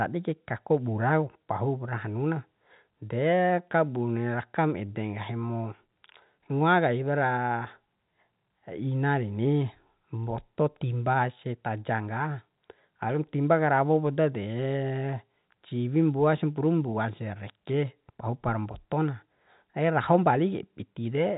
ndadi kaik kako bura ku pahupra hanu na de kabune rakam ede nggahi mu ngoa kaipra ina deni mboto timba se tajjan ka alum timba karawo poda de ciwi mbua sampuru mbuas reke pahu para mboto na raho mbali kai piti de